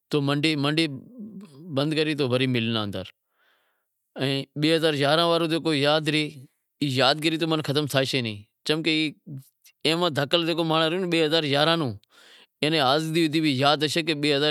تو منڈی، منڈی بند تھی تو وری مل ناں آوتا رہاں، ائیں بئے ہزار یارانہں واڑی یادگیری تو ختم تھئیشے نیں، چمکہ زکو دھکل مانڑاں رہیا بئے ہزار یارانہں را اینا آز بھی یاد ہوشے کہ